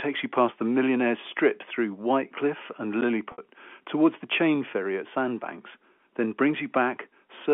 takes you past the Millionaire's Strip through Whitecliff and Lilliput towards the chain ferry at Sandbanks, then brings you back,